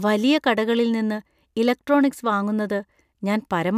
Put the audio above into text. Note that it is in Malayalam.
വലിയ കടകളിൽ നിന്ന് ഇലക്ട്രോണിക്സ് വാങ്ങുന്നത് ഞാൻ